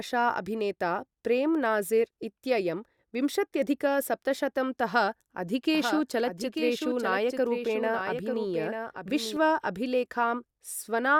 अभिनेता प्रेम् नाजिर् इत्ययं विंशत्यधिक सप्तशतंतः अधिकेषु चलच्चित्रेषु नायकरूपेण अभिनीय विश्व अभिलेखां स्वनाम्नि